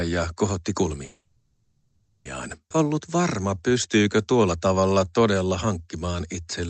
ja kohotti kulmiaan. ollut varma, pystyykö tuolla tavalla todella hankkimaan itselleen